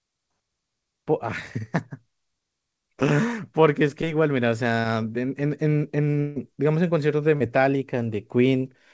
po- porque es que igual, mira, o sea, en, en, en, en, digamos en conciertos de Metallica, en The Queen,